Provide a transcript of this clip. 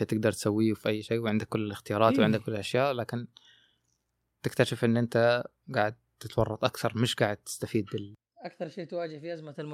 شيء تقدر تسويه في أي شيء وعندك كل الاختيارات إيه. وعندك كل الأشياء لكن تكتشف أن أنت قاعد تتورط أكثر مش قاعد تستفيد بال أكثر شيء تواجه في أزمة